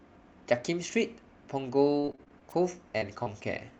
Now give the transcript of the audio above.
Jiak Kim Street Punggol Cove and Comcare